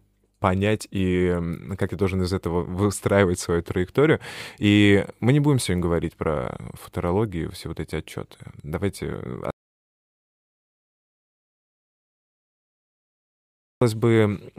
понять и как я должен из этого выстраивать свою траекторию. И мы не будем сегодня говорить про футурологию, все вот эти отчеты. Давайте э, хотелось бы